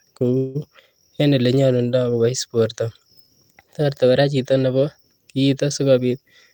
Kou en elenyolundo kobois borto, toreti kora chito nebo kiiton sikobit